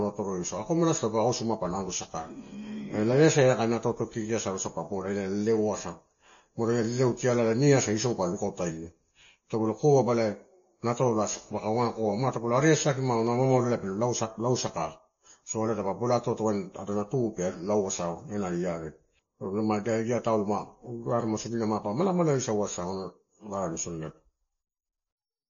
atoroisau taupe auso asa mapa naulo saka elai eh asa kain atoato kiki asa leleuasa leleu tialai ine asa isou pa lukautaina. Waga koa ma taupe aba natolai asa paka waga koa ma taupe lo ari asaki ma auna mamalo pelo lausaka lo ari asaki ma auna mamalo pelo lausaka so ela dapa bola atoato wain tu pe lau asau ena year le. Mu ida year taulo raremai sodina mapa malamala eu asa balu soma.